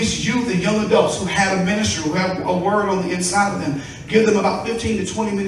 these youth and young adults who had a ministry, who have a word on the inside of them, give them about 15 to 20